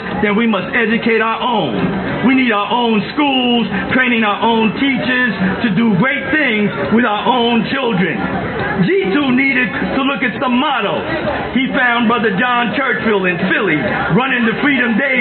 then we must educate our own. We need our own schools, training our own teachers to do great things with our own children. Jitu needed to look at some models. He found Brother John Church Churchville in Philly running the Freedom Day